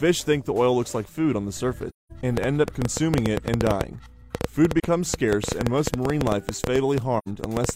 Fish think the oil looks like food on the surface and end up consuming it and dying. Food becomes scarce, and most marine life is fatally harmed unless